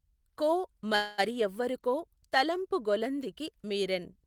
కో మఱి యెవ్వరొకొ తలఁపు గొలఁదికి మీఱెన్.